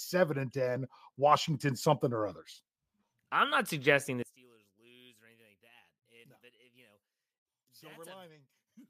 seven and 10 Washington something or others? I'm not suggesting the Steelers lose or anything like that. no. But if you know, silver lining.